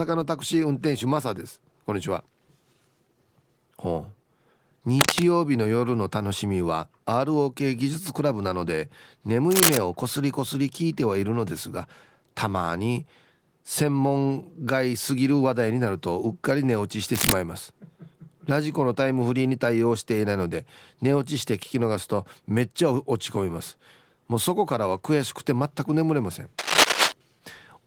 阪のタクシー運転手マサですこんにちはほう日曜日の夜の楽しみは ROK 技術クラブなので眠い目をこすりこすり聞いてはいるのですがたまに専門外すぎる話題になるとうっかり寝落ちしてしまいますラジコのタイムフリーに対応していないので寝落ちして聞き逃すとめっちゃ落ち込みますもうそこからは悔しくて全く眠れません